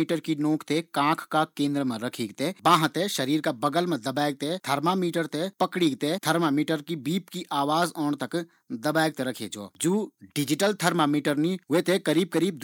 की नोक थें कांख केंद्र मा रखीक थें बांह थें शरीर का बगल मा दबेक थें थर्मामीटर थें पकड़ीक थें थर्मामीटर की बीप की आवाज औण तक दबेक थें रखै जौ। जू डिजिटल थर्ममीटर नी वी थें करीब करीब